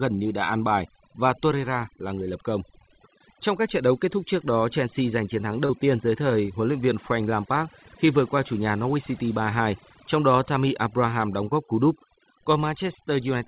gần như đã an bài và Torreira là người lập công. Trong các trận đấu kết thúc trước đó, Chelsea giành chiến thắng đầu tiên dưới thời huấn luyện viên Frank Lampard khi vượt qua chủ nhà Norwich City 3-2, trong đó Tammy Abraham đóng góp cú đúp. Còn Manchester United